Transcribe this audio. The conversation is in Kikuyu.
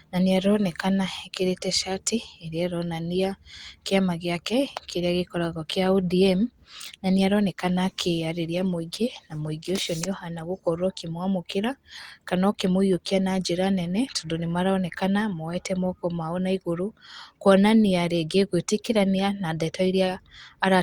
na nĩaronekana ekĩrĩte shati ĩrĩa ĩronania kiama gĩake kĩrĩa gĩkoragwo kĩa ODM. Na nĩaronekana akĩarĩria mũingĩ na mũingĩ ũcio nĩũhana gũkorwo ũkĩmwamũkĩra kana ũkĩmũiyũkia na njĩra nene. Tondũ nĩmaronekana moyete moko mao na igũrũ kuonia rĩngĩ gwĩtĩkĩrania na ndeto iria